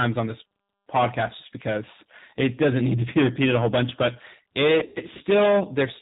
times on this podcast just because it doesn't need to be repeated a whole bunch. But it it's still they're